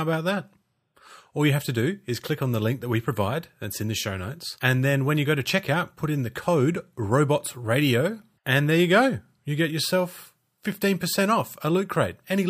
about that? All you have to do is click on the link that we provide, that's in the show notes. And then when you go to checkout, put in the code Robots Radio, and there you go. You get yourself 15% off a loot crate, any